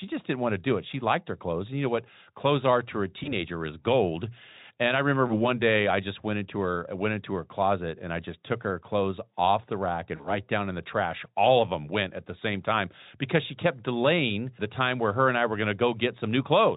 just didn't want to do it. She liked her clothes, and you know what clothes are to a teenager is gold. And I remember one day I just went into her went into her closet and I just took her clothes off the rack and down in the trash. All of them went at the same time because she kept delaying the time where her and I were going to go get some new clothes,